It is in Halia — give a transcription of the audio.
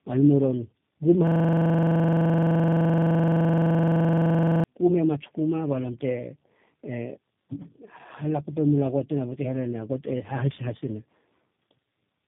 alamu ron gum kumema ats kuma balam te- e halakope mula gotana bate herenea a got e hahis hasina.